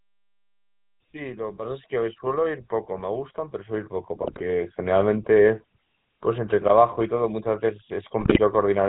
Sí, lo que pasa es que suelo ir poco, me gustan, pero suelo ir poco, porque generalmente... Pues entre trabajo y todo, muchas veces es complicado coordinar